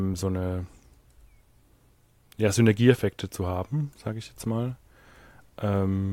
so eine ja, Synergieeffekte zu haben, sage ich jetzt mal. Ähm,